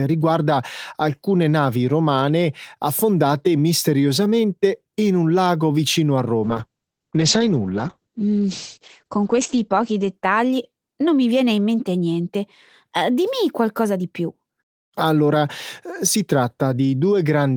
riguarda alcune navi romane affondate misteriosamente in un lago vicino a Roma. Ne sai nulla? Mm, con questi pochi dettagli non mi viene in mente niente. Uh, dimmi qualcosa di più. Allora, eh, si tratta di due grandi